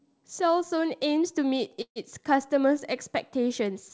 Selsun aims to meet its customers' expectations